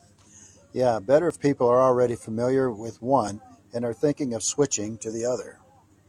Yeah, better if people are already familiar with one and are thinking of switching to the other.